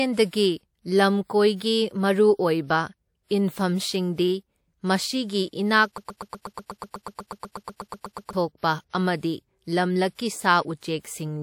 ꯂꯝꯀꯣꯏꯒꯤ ꯃꯔꯨ ꯑꯣꯏꯕ ꯏꯟꯐꯝꯁꯤꯡꯗꯤ ꯃꯁꯤꯒꯤ ꯏꯅꯥꯛ ꯎꯠꯊꯣꯛꯄ ꯑꯃꯗꯤ ꯂꯝꯂꯛꯀꯤ ꯁꯥ ꯎꯆꯦꯛꯁꯤꯡꯅꯤ꯫